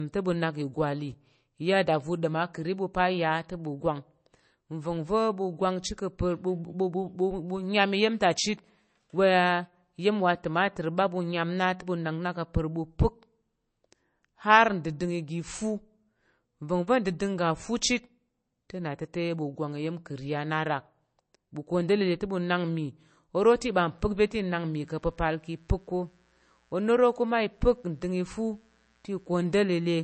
ɗom te wu nak igwali yadava u ɗom a ka̱ ri ɓu pa ya te ɓu gwang iya̱m va̱ wa kwan ci ka pur wu ɓu ɓum bu wu nyan nyan ta chit wa nya̱m wa tamatar aɓa ɓu nyan na te ɓu nak na ka̱ pər wu pək har ndidəng igi fu nvangva̱ ndidəng fu chit te na ta̱te ɓu gwang iya̱m ka̱ ri ana rak wu kwanal ile te ɓu nak mmi, oro te iban pək bet te inak mmi ke pepal ki pək ko onoro kuma i pəl nding i fu ti kwandal ile.